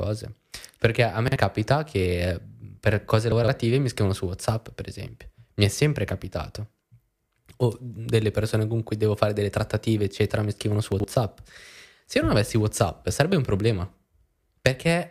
cose. Perché a me capita che per cose lavorative mi scrivono su WhatsApp, per esempio. Mi è sempre capitato. O delle persone con cui devo fare delle trattative, eccetera, mi scrivono su WhatsApp. Se io non avessi WhatsApp sarebbe un problema. Perché